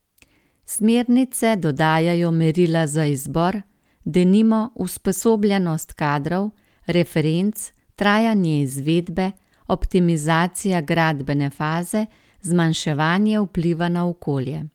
Smernice dodajajo merila za izbor, denimo usposobljenost kadrov, referenc, trajanje izvedbe, optimizacija gradbene faze, zmanjševanje vpliva na okolje.